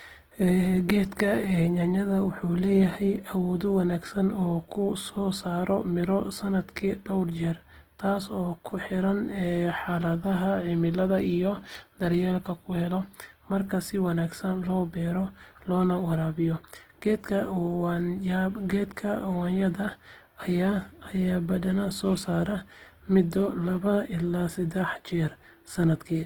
Geedka yaanyadu wuxuu leeyahay awoodo wanaagsan oo uu ku soo saaro midho sannadkii dhowr jeer, taasoo ku xiran xaaladaha cimilada iyo daryeelka uu helo. Marka si wanaagsan loo beero loona waraabiyo, geedka yaanyada ayaa badanaa soo saara midho laba ilaa saddex jeer sanadkii.